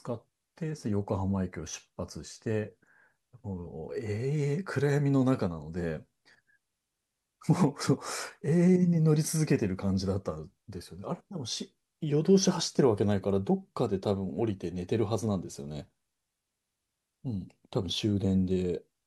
ってその横浜駅を出発して、もう永遠、暗闇の中なので、もうそう永遠に乗り続けてる感じだったんですよね。あれ、でもし、夜通し走ってるわけないから、どっかで多分降りて寝てるはずなんですよね。うん。多分終電で